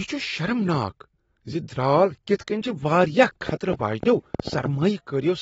چھ شرمناک ز درٛال کتھہٕ کٕنۍ چھ وارِیاہ خطرٕ واجنٮ۪و سرمایہ کٲریو